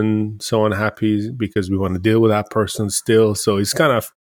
so unhappy because we want to deal with that person still. So it's kind of